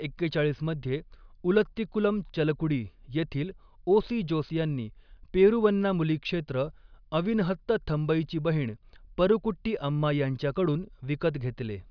एक्केचाळीस मध्ये, उलत्तीकुलम, चलकुडी येथील ओ.सी. जोस यांनी पेरुवन्नामुली क्षेत्र अविनहत्त थंबईची बहीण परुकुट्टी अम्मा यांच्याकडून विकत घेतले.